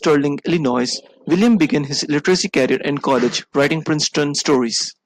Sterling, Illinois, Williams began his literary career in college, writing Princeton Stories.